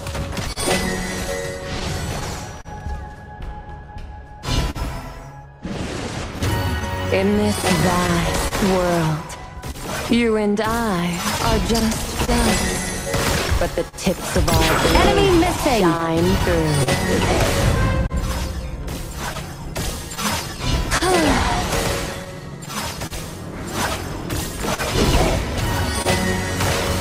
In this vast world, you and I are just dust. But the tips of all enemy missing shine through.